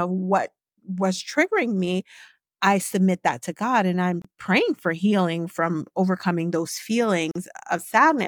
of what was triggering me I submit that to God and I'm praying for healing from overcoming those feelings of sadness